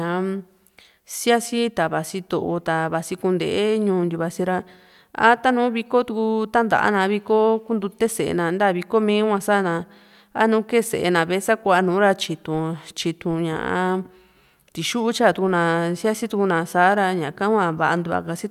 síasi ta vasi tó´o ta vasi kúnte ñuu ntiu vasi ra a taanu viko tuku tantáa na a viko kuntute sée na a nta viko mi hua sa´na a´nu kee sée na ve´e sakua nuu ra tyitún ña´a tixu tyatukuna síasitukuna a ´ra ñaka hua va´a ntua ka